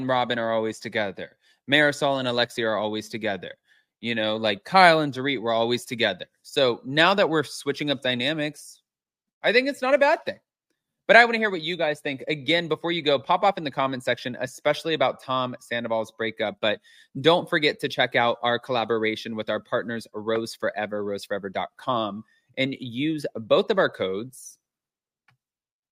Robyn are always together, Marisol and Alexia are always together. You know, like Kyle and Dorit were always together. So now that we're switching up dynamics, I think it's not a bad thing. But I want to hear what you guys think. Again, before you go, pop off in the comment section, especially about Tom Sandoval's breakup. But don't forget to check out our collaboration with our partners, Rose Forever, roseforever.com, and use both of our codes